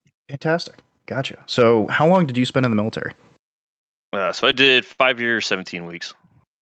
Fantastic, gotcha. So, how long did you spend in the military? Uh, so I did five years, seventeen weeks.